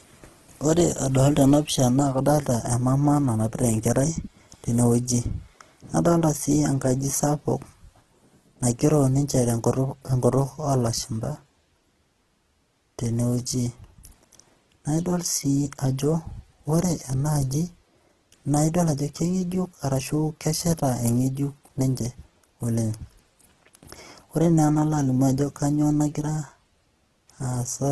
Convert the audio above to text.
Ore adolita ena pisha naa kadolita emama nanapita enkerai tenewueji. Nadolita sii enkaji sapuk naigero ninye tenkutuk oolashumpa tenewueji. Naa idol sii ajo ore enaaji naa idol ajo keng'ejuk arashu kesheta eng'ejuk ninche oleng. Ore naa enalo alimu ajo kanyoo nagira aasa